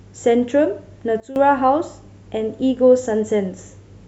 Centrum Natura House and Ego Sunsense